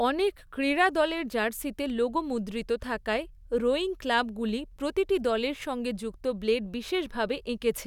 অনেক ক্রীড়া দলের জার্সিতে লোগো মুদ্রিত থাকায়, রোয়িং ক্লাবগুলি, প্রতিটি দলের সঙ্গে যুক্ত ব্লেড বিশেষভাবে এঁকেছে।